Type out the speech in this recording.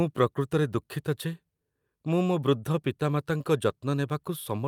ପ୍ରକୃତରେ ଦୁଃଖିତ ଯେ ମୁଁ ମୋ ବୃଦ୍ଧ ପିତାମାତାଙ୍କ ଯତ୍ନ ନେବାକୁ